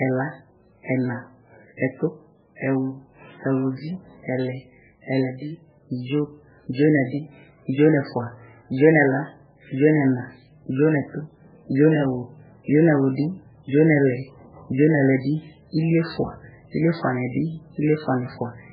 ɛla, ɛna, ɛtʋ, ɛwlʋɛwludi, ɛlɛ, ɛlɛdi, idzo, idzo nɛdi, idzo nɛfua, idzo nɛla, idzo nɛna, idzo nɛtu, idzo nɛwlu, idzo nɛwlʋ, idzo nɛwlʋdi, idzo nɛlɛ, idzo nɛlɛdi, iliefʋa, iliefʋa nɛdi, iliefʋa nɛfua,